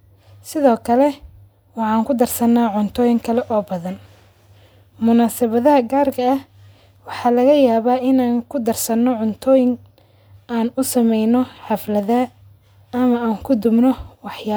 sidho kale waxan kudarsana cuntoyiin kale oo badhan. Munasabadhaha qaarka aah waxa lagayaba inaa kudarsano cuntoyiin an u samaeyno xafalada ama an kudbno waxayaba